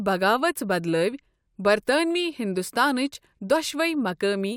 بغاؤژ بدلٲوۍ برطانوی ہندوستانچ دۅشوے مقٲمی